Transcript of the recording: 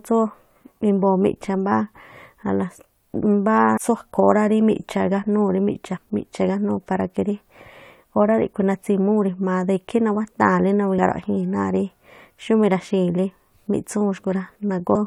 tsúú i̱mbo̱o̱ miꞌcha̱ mbáá mbáá atsú akhu̱ orá rí miꞌcha̱ gajnúu̱ rí miꞌcha̱, miꞌcha̱ igájnúu̱ para que rí orá ríꞌkhui̱ natsimúu̱ ri̱jma̱ade ikhí nawáta̱a̱nlí nawi̱ŋgaraꞌjii̱n náa̱ rí xú mi̱ra̱xi̱i̱nlí mi̱tsúu̱n xkhui̱ rá, ma̱goo